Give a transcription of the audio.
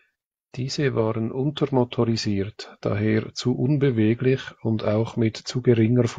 Diese waren untermotorisiert, daher zu unbeweglich und auch mit zu geringer